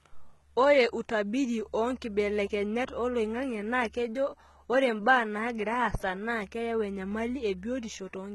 Ore utabiri oonkibelekenyat oloingange naa kejo re mbaa naagira aasa naa keeyau enyamali e biotisho